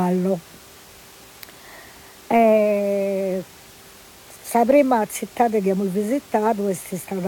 sa prima zittade chi amus visitadu est istada